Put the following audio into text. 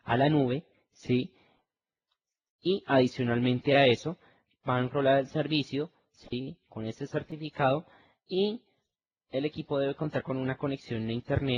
a la nube, ¿sí? Y adicionalmente a eso, va a enrolar el servicio, ¿sí? Con ese certificado y el equipo debe contar con una conexión a Internet